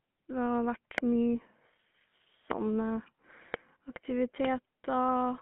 Vi har jo vært mye sånne aktiviteter.